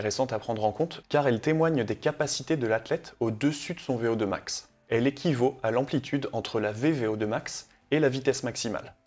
intéressante à prendre en compte car elle témoigne des capacités de l'athlète au-dessus de son VO2 max elle équivaut à l'amplitude entre la vvo de max et la vitesse maximale,